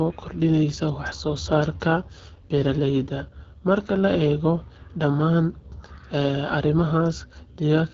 kordhisa wax-soosaarka beeraha. Marka la eego dhamaan arrimahaas, digaagga